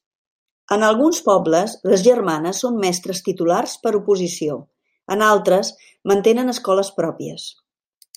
En alguns pobles, les germanes són mestres titulars per oposició; en altres, mantenen escoles pròpies.